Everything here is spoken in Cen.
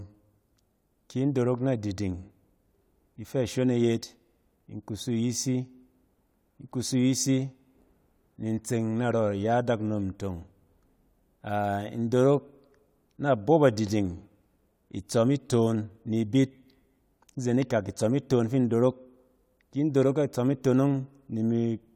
Kin dorok nadiding, ifɛ shon e yet in kusu ayisi, in kusu yisi ni in tseng narↄ iya adakuom ntong. In dorok na bop adiding itsↄm itoon ni ibit, izen ikak, itsↄm itom fin dorok. Kin dorok ni itsↄm itton nↄng ni imi